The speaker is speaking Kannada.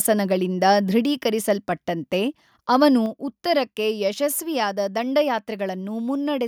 ಶಿಲಾಶಾಸನಗಳಿಂದ ದೃಢೀಕರಿಸಲ್ಪಟ್ಟಂತೆ, ಅವನು ಉತ್ತರಕ್ಕೆ ಯಶಸ್ವಿಯಾದ ದಂಡಯಾತ್ರೆಗಳನ್ನು